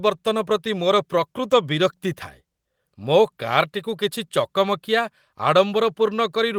ପରିବର୍ତ୍ତନ ପ୍ରତି ମୋର ପ୍ରକୃତ ବିରକ୍ତି ଥାଏ। ମୋ କାର୍‌ଟିକୁ କିଛି ଚକମକିଆ, ଆଡ଼ମ୍ବରପୂର୍ଣ୍ଣ କରି